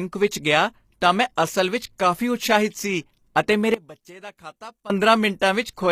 ਵਿੱਚ ਗਿਆ ਤਾਂ ਮੈਂ ਅਸਲ ਵਿੱਚ ਕਾਫ਼ੀ ਉਤਸ਼ਾਹਿਤ ਸੀ, ਅਤੇ ਮੇਰੇ ਬੱਚੇ ਦਾ ਖਾਤਾ 15 ਮਿੰਟਾਂ ਵਿੱਚ